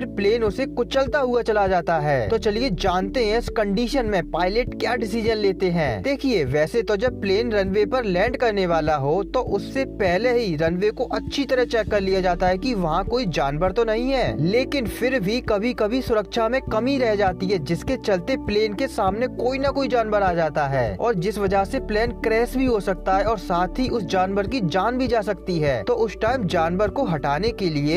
plane उसे कुचलता हुआ चला जाता है तो चलिए जानते हैं इस कंडीशन में पायलट क्या डिसीजन लेते हैं देखिए वैसे तो जब प्लेन रनवे पर लैंड करने वाला हो तो उससे पहले ही रनवे को अच्छी तरह चेक कर लिया जाता है की वहाँ कोई जानवर तो नहीं है लेकिन फिर भी कभी कभी सुरक्षा में कमी रह जाती है जिसके चलते प्लेन के सामने कोई न कोई जानवर आ जाता है और जिस वजह ऐसी प्लेन प्लेन क्रैश भी हो सकता है और साथ ही उस जानवर की जान भी जा सकती है तो उस टाइम जानवर को हटाने के लिए